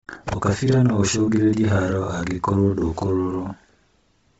ũgabira noũcũngĩrĩrie haro angĩkorwo ndũkũrorwo